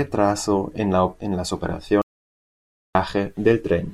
retraso en las operaciones abordaje del tren.